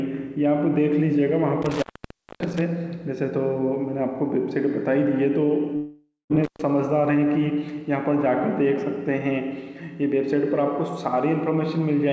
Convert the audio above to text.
या आप देख लीजिएगा वहाँ से वैसे तो मैंने आपको वेबसाइट बता ही दी है तो इतने समझदार हैं कि यहाँ पर जाकर देख सकते हैं ये वेबसाइट पर आपको सारी इन्फॉर्मेशन मिल